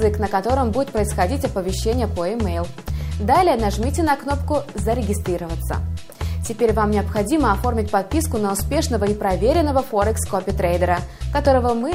на котором будет происходить оповещение по e-mail. Далее нажмите на кнопку «Зарегистрироваться». Теперь вам необходимо оформить подписку на успешного и проверенного Forex Copy трейдера, которого мы